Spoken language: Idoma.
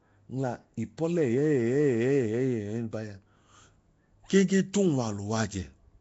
nwula ipọlẹ ẹyẹẹyẹẹyẹẹyẹi mbanya ke ge t'unwalu w'ajẹ.